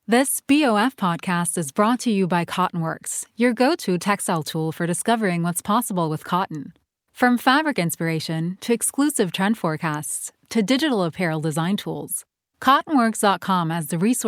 This BOF podcast is brought to you by Cottonworks, your go to textile tool for discovering what's possible with cotton. From fabric inspiration to exclusive trend forecasts to digital apparel design tools, Cottonworks.com has the